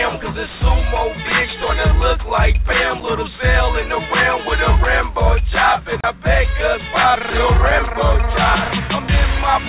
gram, cause a sumo bitch starting to look like Bam. Little cell in the ram with a Rambo chop, and I bet us pop till Rambo chop. I'm in my